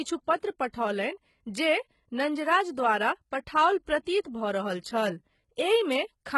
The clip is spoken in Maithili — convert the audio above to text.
किछु पत्र पठौलनि जे नंजराज द्वारा पठाओल प्रतीत भऽ रहल छल, एहिमे